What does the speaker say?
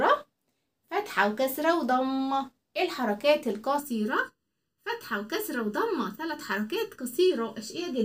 فتحة وكسرة وضمة إيه الحركات القصيرة فتحة وكسرة وضمة ثلاث حركات قصيرة وأشقية